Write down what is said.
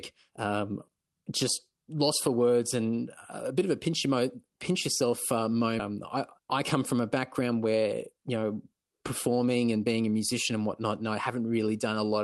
Um, just lost for words and a bit of a pinch, your pinch yourself uh, moment. Um, I I come from a background where you know performing and being a musician and whatnot. And I haven't really done a lot